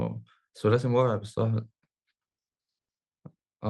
ثلاثي مرعب الصراحة